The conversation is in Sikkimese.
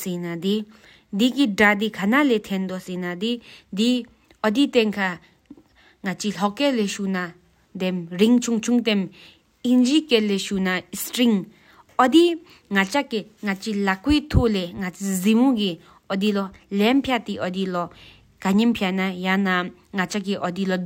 ཏ་གོན་ཧ